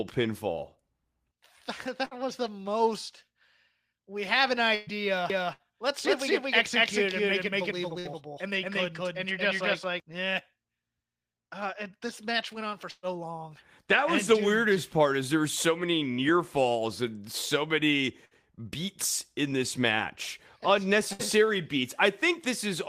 pinfall. that was the most. We have an idea. Let's see if we can execute it and make it believable. And they couldn't. And you're just like, yeah. Uh, this match went on for so long. That was and the dude, weirdest part. Is there were so many near falls and so many beats in this match, as, unnecessary as, beats. I think this is